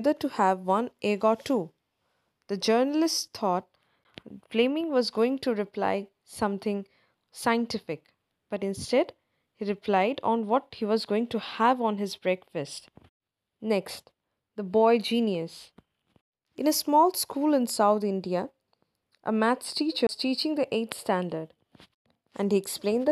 to have one egg or two. The journalist thought Fleming was going to reply something scientific, but instead he replied on what he was going to have on his breakfast. Next, the boy genius. In a small school in South India, a maths teacher teaching the 8th standard and he explained